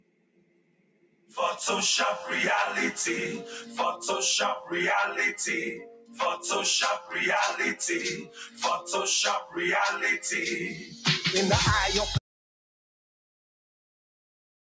Photoshop reality, Photoshop reality, Photoshop reality, Photoshop reality. In the eye of